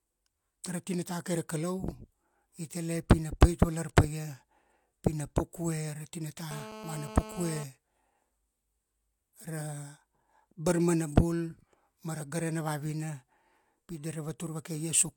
Tara tinata kai ra Kaulau, i tele pi na pait valar paia, pi na pukue ra tinata, ba na pukue, ra, barmana bul mara gara na vaviana, pi dira vatur vake Iesu